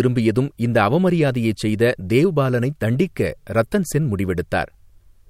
திரும்பியதும் இந்த அவமரியாதையைச் செய்த தேவ்பாலனைத் தண்டிக்க ரத்தன் சென் முடிவெடுத்தார்.